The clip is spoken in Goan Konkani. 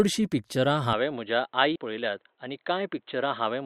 चडशीं पिक्चरां हांवें म्हज्या आई पळयल्यांत आनी कांय पिक्चरां हांवें